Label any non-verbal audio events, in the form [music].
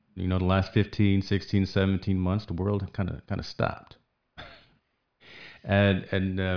you know, the last 15, 16, 17 months, the world kind of kind of stopped. [laughs] and and uh,